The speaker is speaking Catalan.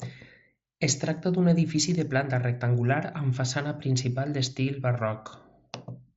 Es tracta d'un edifici de planta rectangular amb façana principal d'estil barroc.